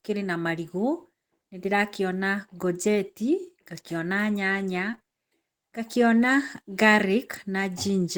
gũkĩrĩ na marigũ, nĩndĩrakĩona ngonjeti ,ngakĩona nyanya, ngakĩona garlic na ginger